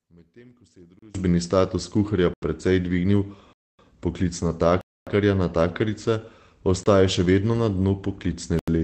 Medtem ko se je družbeni status kuharja precej dvignil, poklic natakarja, natakarice ostaja še vedno na dnu poklicne